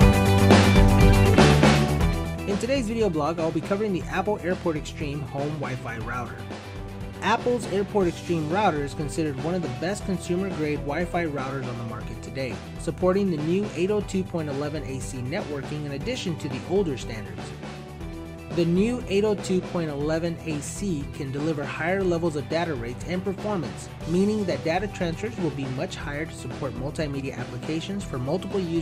In today's video blog, I'll be covering the Apple Airport Extreme Home Wi-Fi Router. Apple's Airport Extreme router is considered one of the best consumer-grade Wi-Fi routers on the market today, supporting the new 802.11 AC networking in addition to the older standards. The new 802.11 AC can deliver higher levels of data rates and performance, meaning that data transfers will be much higher to support multimedia applications for multiple users